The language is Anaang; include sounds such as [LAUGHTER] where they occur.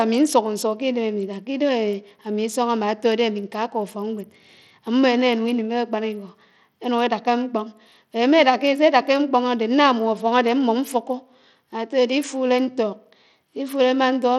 ñsúkó ṇsú k'idém ámi dát k'idém ámi ísónó mán átódé åmi ǹkáká úfókñgwéd, émó éná énúñ ínim ákpánikó, énúñ édáká émkpóñ, [HESITATION] sé édáká émkpóñ ádé ñná múm áffóñ ádé mmúm mfūkó átódó ifúd ánfúk, ifúd ámá ánfúk,